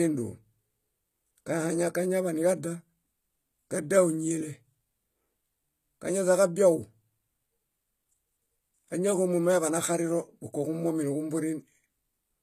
éreendon, kaaña- kañaḃaniġada, kada óñele. Kañaźaġabiau, añaġo ómu mañaḃanaxariro bukoġumominiġumburin